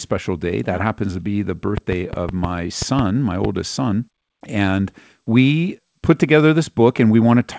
special day. That happens to be the birthday of my son, my oldest son. And we put together this book and we want to